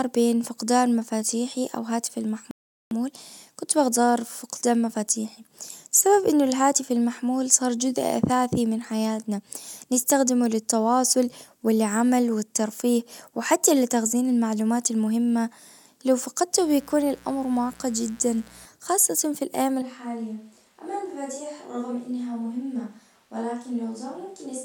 بين فقدان مفاتيحي او هاتف المحمول كنت بختار فقدان مفاتيحي. بسبب انه الهاتف المحمول صار جزء اساسي من حياتنا. نستخدمه للتواصل والعمل والترفيه وحتى لتخزين المعلومات المهمة لو فقدته بيكون الامر معقد جدًا خاصتًا في الايام الحالية اما المفاتيح رغم انها مهمة ولكن لو ظاع ممكن